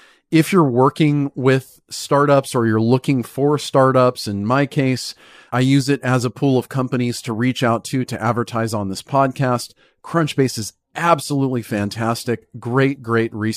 If you're working with startups or you're looking for startups, in my case, I use it as a pool of companies to reach out to to advertise on this podcast. Crunchbase is absolutely fantastic. Great, great